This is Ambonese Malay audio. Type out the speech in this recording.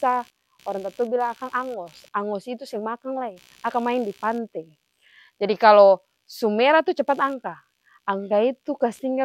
biasa orang tatua bilang akang angos, angos itu seng makang lai, akang maeng di pante, jadi kalu su mera tuh capat angka, angka itu kastinggal